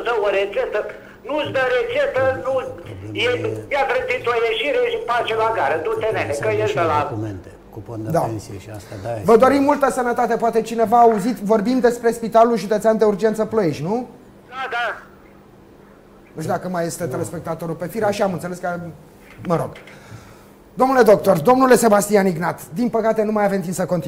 dă o rețetă, nu-ți dă rețetă, nu e, i-a o ieșire și pace la gară. Du-te, nene, că ești la... Documente da. pensie și asta, da. Vă dorim multă sănătate, poate cineva a auzit, vorbim despre Spitalul Județean de Urgență Ploiești, nu? Da, da. Nu deci știu dacă mai este da. telespectatorul pe fir, așa am înțeles că, mă rog. Domnule doctor, domnule Sebastian Ignat, din păcate nu mai avem timp să continuăm